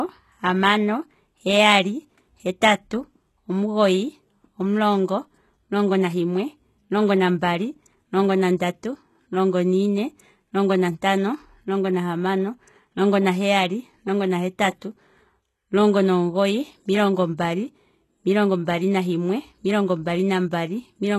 hamano, heyali, hetatu, omugoyi, omulongo, omulongo nahimwe, omulongo nambali, omulongo nandatu, omulongo niine, omulongo nantano, omulongo nahamano, omulongo naheyali, omulongo nahetatu, omulongo nomugoyi, omilongo mbali, omilongo mbali nahimwe, omilongo mbali nambali, omilongo